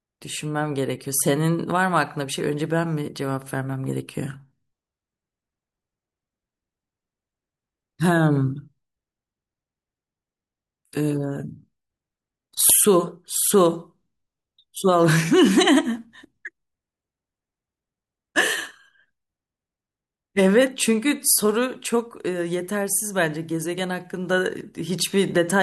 düşünmem gerekiyor. Senin var mı aklında bir şey? Önce ben mi cevap vermem gerekiyor? Hmm, e, su, su, su al. Evet, çünkü soru çok e, yetersiz bence. Gezegen hakkında hiçbir detay